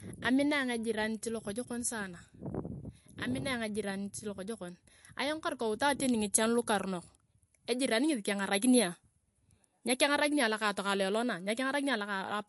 Amina ayong ejiranit lokojokon saana amina ayong ejiranit lokojokon. Ayong akirauk ayong tani ngichan lukarunok ejiran ngesi kengarakini ayong nyekengarakini ayong lokatong lo elona nyekengarakini ayong